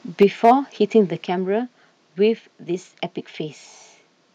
before hitting the camera with this epic face